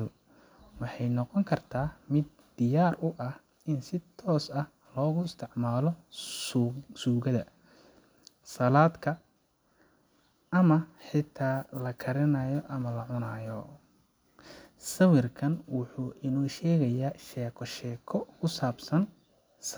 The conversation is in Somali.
Waxay noqon kartaa mid diyaar u ah in si toos ah loogu isticmaalo suugada, salad ka, ama xitaa la kariyo oo la cunno. Sawirkan wuxuu inoo sheegaya sheeko sheeko ku saabsan